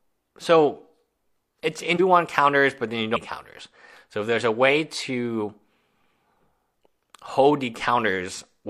So it's do want counters, but then you counters. So if there's a way to hold the counters